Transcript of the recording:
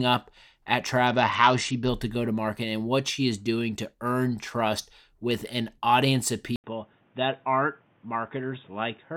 up at Trava, how she built a go to market, and what she is doing to earn trust with an audience of people that aren't marketers like